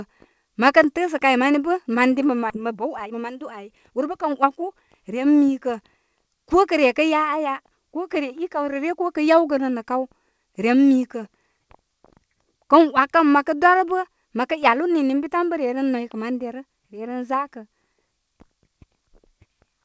Mə kən təəsə kay mani bə' mandi mə maysu mə bəw ai mə mandu ai, ur bə kə waku ren mi kə'. ko kə re kə ya aya, ko kə re i kay rə ryə, ko kə yawgənə nə' kaw ren mi kə'. kən wakəm məkə dwarə bə, mə kə yalu nini ən bi tan bə' re ren noykə' man derə re renzakə.